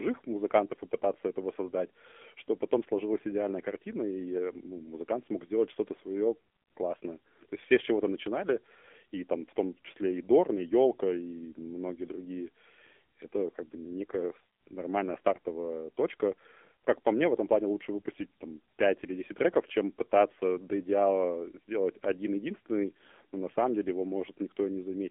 чужих музыкантов и пытаться этого создать, что потом сложилась идеальная картина, и э, ну, музыкант смог сделать что-то свое классное. То есть все с чего-то начинали, и там в том числе и Дорн, и Елка, и многие другие. Это как бы некая нормальная стартовая точка. Как по мне, в этом плане лучше выпустить там 5 или 10 треков, чем пытаться до идеала сделать один-единственный, но на самом деле его может никто и не заметить.